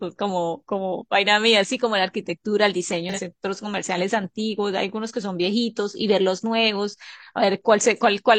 es como, como vaina mía, así como la arquitectura, el diseño de centros comerciales antiguos, hay algunos que son viejitos y ver los nuevos a ver cuál se, cuál, cuál,